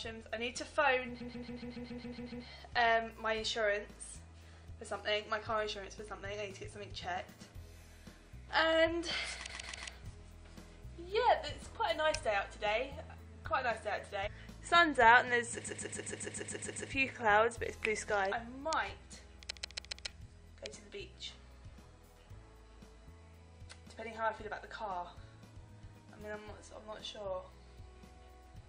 I need to phone um, my insurance for something, my car insurance for something, I need to get something checked. And yeah, it's quite a nice day out today. Quite a nice day out today. sun's out and there's a few clouds, but it's blue sky. I might go to the beach. Depending how I feel about the car. I mean, I'm not, I'm not sure.